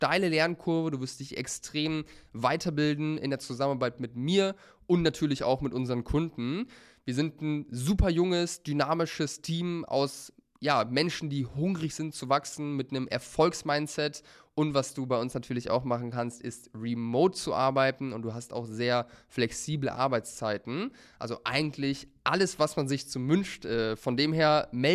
Lernkurve. Du wirst dich extrem weiterbilden in der Zusammenarbeit mit mir und natürlich auch mit unseren Kunden. Wir sind ein super junges, dynamisches Team aus ja, Menschen, die hungrig sind zu wachsen mit einem Erfolgsmindset. Und was du bei uns natürlich auch machen kannst, ist remote zu arbeiten und du hast auch sehr flexible Arbeitszeiten. Also eigentlich alles, was man sich zum wünscht. Äh, von dem her melde